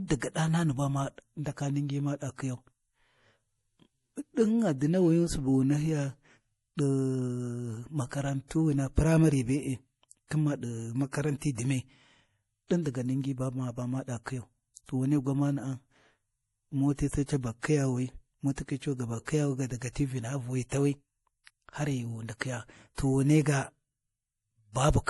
dga ɗani ba ma ndaka Ningi ma ɗa khiyau, ɗin gha dinnawini subu wu nahyiya ɗi makaran tu primary be-e khin ma ɗi mkaranti dinyai, ɗin daga Ningi ba ma ba ma ɗa Khiyau, wunai gwamana’a, moti sai caba khiyawi, mutukhi cu gaba khiyawi daga ti Vinauiwi tawi har ghi wi ndakhia. To wunai ga, babu